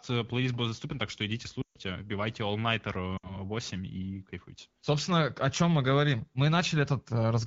э, плейлист будет доступен, так что идите, слушайте, вбивайте All Nighter 8 э, и кайфуйте. Собственно, о чем мы говорим? Мы начали этот э,